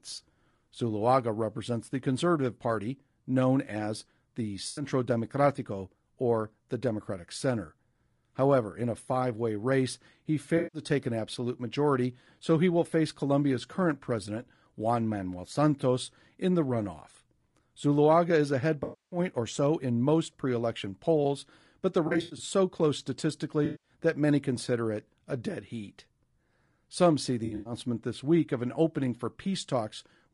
Zuluaga represents the Conservative Party, known as the Centro Democratico, or the Democratic Center. However, in a five way race, he failed take an absolute majority, so he will face Colombia's current president, Juan Manuel Santos, in the runoff. Zuluaga is ahead point or so in most pre election polls, but the race is so close statistically that many consider it a dead heat. Some see the announcement this week of an opening for peace talks